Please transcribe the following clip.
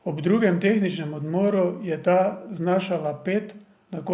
Ob drugem tehničnem odmoru je ta znašala pet, na